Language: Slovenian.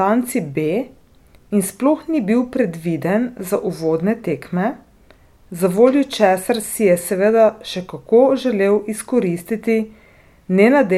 B, in sploh ni bil predviden za uvodne tekme, zavoljo česar si je seveda še kako želel izkoristiti nenadejano